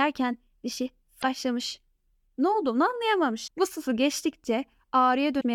yerken dişi başlamış. Ne olduğunu anlayamamış. Bu Vısısı geçtikçe ağrıya dönüşmeye